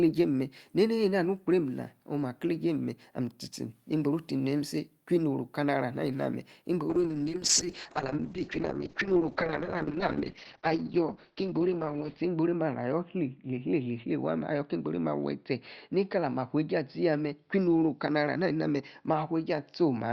akle-ejim mer. ami-tie. tie igboru tie. nimisi. alami. bi chui. namer oru-okana. aro. ana. ayor. ki igboru-mim. awey tie. igboru-mim. ala-ayor. hley-hley-hley ayor. ki-igboru mim awetie. ni-kalama-afuu-ejie. atie ya mer. ichwi no-oru. okana-aru mer. ma fuu eaie-ah. atie-oh maa.